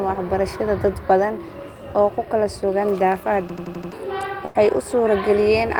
waxbarashada dad badan oo ku kala sugan daafaha Waxay u suurageliyeen